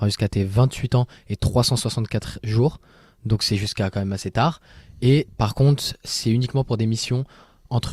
enfin jusqu'à tes 28 ans et 364 jours. Donc c'est jusqu'à quand même assez tard. Et par contre, c'est uniquement pour des missions entre